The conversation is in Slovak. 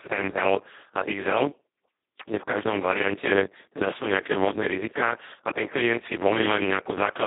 SML a XL kde v každom variante teda sú nejaké rôzne rizika a ten klient si volí len nejakú